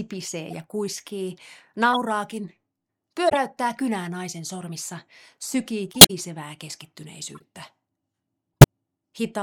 sipisee ja kuiskii, nauraakin, pyöräyttää kynää naisen sormissa, sykii kihisevää keskittyneisyyttä.